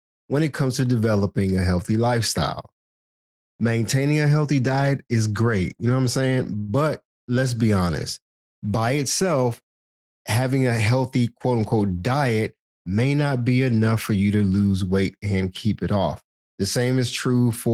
when it comes to developing a healthy lifestyle. Maintaining a healthy diet is great, you know what I'm saying? But let's be honest, by itself, having a healthy quote unquote diet may not be enough for you to lose weight and keep it off. The same is true